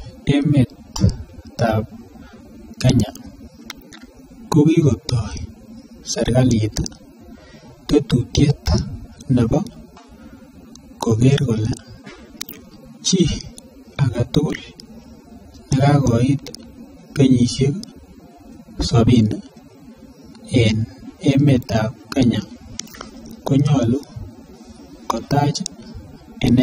emetab Kenya ko kikoitoo serkalit tetutyet nebo koker kole chii aketugul nekakoiit kenyisiek sobini en emet ab Kenya konyolu kotach